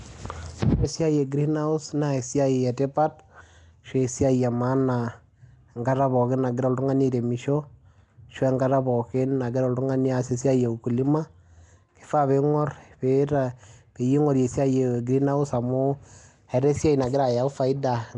Wore esiai e greenhouse naa esiai etipat, ashu esiai emaana enkata pookin nakira oltungani airemisho, ashu enkata pookin nakira oltungani aas esiai e ukulima. Kifaa pee ingor peeyie ingori esiai e greenhouse amu etaa esiai nakira ayau faida